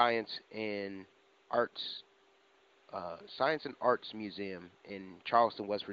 Science and Arts, uh, Science and Arts Museum in Charleston, West